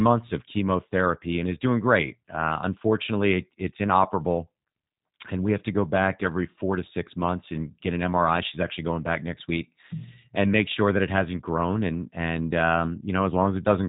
months of chemotherapy and is doing great. Uh, unfortunately, it, it's inoperable. And we have to go back every four to six months and get an MRI. She's actually going back next week and make sure that it hasn't grown. And, and um, you know, as long as it doesn't